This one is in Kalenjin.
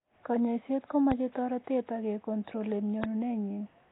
Konyoiset ko moche toretet agecontrolen nyonunenyin.